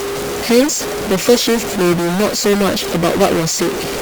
hence the first shift may be not so much about what was said